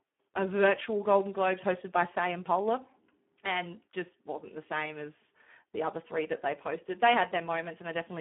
a virtual Golden Globes hosted by Fey and Poehler and just wasn't the same as the other three that they've hosted. They had their moments, and I definitely